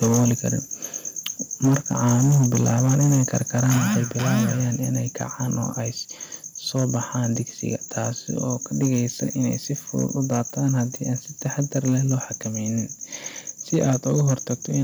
dabooli karin. Marka caanuhu bilaabaan inay karkaraan, waxay bilaabayaan inay kacaan oo ay ka soo baxaan digsiga taasoo ka dhigaysa inay si fudud u daataan haddii aan si taxaddar leh loo xakameyn. Si aad uga hortagto